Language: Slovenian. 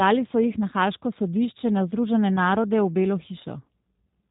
Poslali so jih na haaško sodišče, na Združene narode, v Belo hišo ...